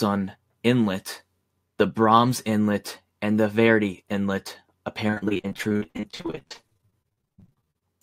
Inlet, the Brahms Inlet and the Verdi Inlet apparently intrude into it.